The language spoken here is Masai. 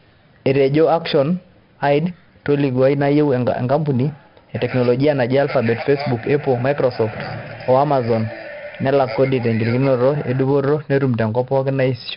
Etejo Action Aid tolkilikuai nayieu nkampunini e teknoloji naaijo Alphabet, Facebook, Apple, Microsoft o Amazon nelak kodi tenkiririkino e dupoto natum tookop pooki naasishore.